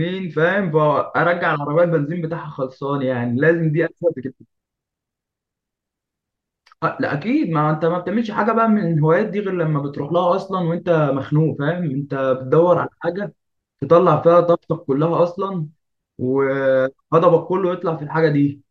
ويمين فاهم فأرجع العربية البنزين بتاعها خلصان يعني لازم دي أساسي كده آه، لا اكيد ما انت ما بتعملش حاجه بقى من الهوايات دي غير لما بتروح لها اصلا وانت مخنوق فاهم انت بتدور على حاجه تطلع فيها طاقتك كلها اصلا وغضبك كله يطلع في الحاجه دي